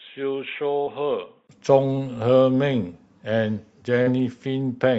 Siew Shaw Her Chong Heman and